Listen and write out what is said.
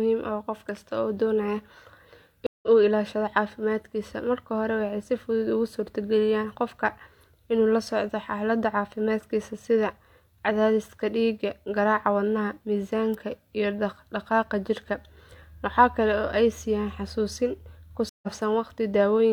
muhiim u ah qof kasta oo doonaya uu ilaashado caafimaadkiisa. Marka hore waxay si fudud ugu suurtageliyaan qofka in uu la socdo xaaladda caafimaadkiisa sida cadaadiska dhiigga, garaaca wadnaha, miisaanka iyo dhaq dhaqaaqa jirka. Waxaa kale oo ay siiyaan xasuusin ku saabsan waqtiga daawooyinka